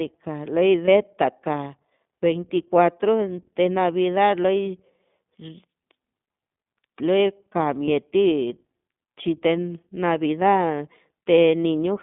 loi idetaka veinticuatro de navidad loi loi kabieti chiten navidad te niño